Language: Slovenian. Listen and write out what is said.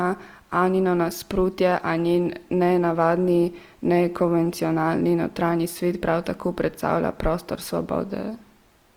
Anino nasprotje, a njen nenavadni, nekonvencionalni notranji svet prav tako predstavlja prostor svobode.